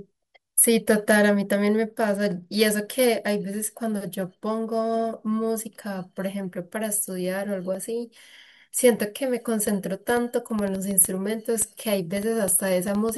sí, total, a mí también me pasa. Y eso que hay veces cuando yo pongo música, por ejemplo, para estudiar o algo así, siento que me concentro tanto como en los instrumentos que hay veces hasta esa